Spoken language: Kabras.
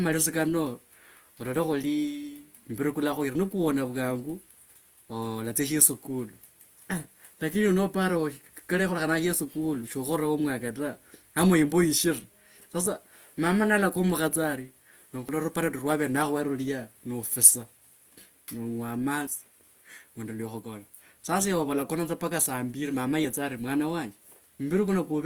malesi kano olole khuli mumbiri kulakhuyira nikuona vwangu oo olatsia sheskulu. Aai lakini nopara kalekholekhana sheskulu so ukhore homework ta ama yimbo yishire mama nalakomukha tsa ari novukula ruparati rwavere nakhwererulya nofisa nong’wa amatsi ni wendelea khukona sasa ewe ova olakona tsa mpaka saa mbiri mama yetse ari mwana wanje mumbiri kuno